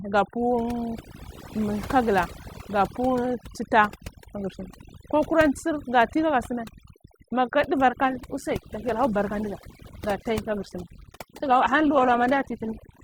ga pu kagila ga pu nsita kagur suma ko kura ntsir ka nti kagur simwe ko kumata duver shan us ka hyel hau barka ndighch kaga ntai kayur sumai tuga wul ni ahani luwa luwa ma nda ti dini